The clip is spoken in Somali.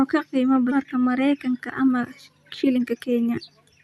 ka qiimo badan dollarka Maraykanka ama shilinka Kenya